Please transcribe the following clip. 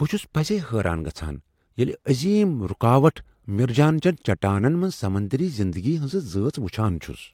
بہٕ چھس پزی حیران گژھان ییٚلہ عظیم رکاوٹ مرجانچین چٹانن منٛز سمندری زندگی ہنزٕ ذٲژ وچھان چھُس۔